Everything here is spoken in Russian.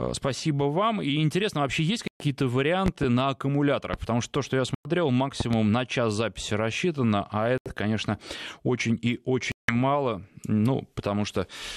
спасибо вам. И интересно, вообще есть какие-то варианты на аккумуляторах? Потому что то, что я смотрел, максимум на час записи рассчитано, а это, конечно, очень и очень мало. Ну, потому что